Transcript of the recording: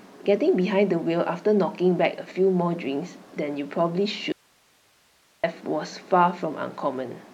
getting behind the wheel after knocking back A few more drinks than you probably should have was far from uncommon